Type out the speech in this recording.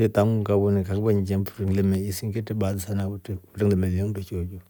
Ini tangu ngawonika uvenjia ngejihisi ngete bahati sana ngimelolye nndo sha choocho fo.